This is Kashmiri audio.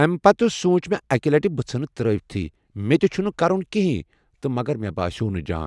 اَمہِ پَتہٕ سوٗنٛچ مےٚ اَکہِ لَٹہِ بہٕ ژھٕنہٕ ترٛٲیتھٕے مےٚ تہِ چُھنہٕ کَرُن کِہنۍ تہٕ مگر مےٚ باسیو نَہ جان